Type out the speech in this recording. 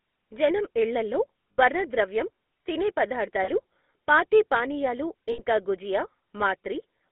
జనం ఇళ్ళల్లో వర్ణద్రవ్యం, తినేపదార్థాలు, పార్టీ పానీయాలు, ఇంకా గుజియా, మాత్రి,